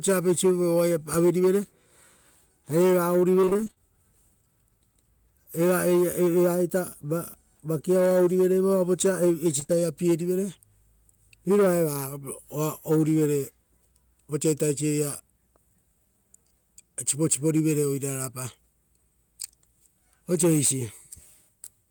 vosa apeisi vova oira averivere, oira ourivere, eva vakia oa ourivere vosa eisita oira pierivere. Riroa eva oa gurivere vosa eisita oira siposiporivere oirarapa. Eisi.